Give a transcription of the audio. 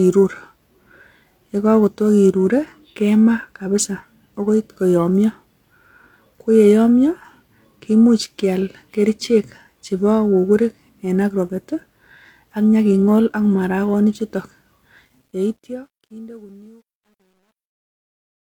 kirur. Ye kagotwo kiruree kemaa kabisa akoi koyomnyo, ko ye yomnyo kimuch keal kerichek chebo kukurik en agrovet aknyekingol ak marakonichuto. Ye ityo kinde guniok ak kenab